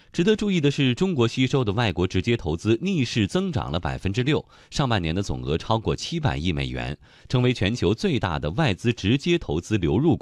值得注意的是，中国吸收的外国直接投资逆势增长了百分之六，上半年的总额超过七百亿美元，成为全球最大的外资直接投资流入